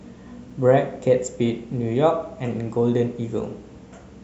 Bragg Kate Spade New York and Golden Eagle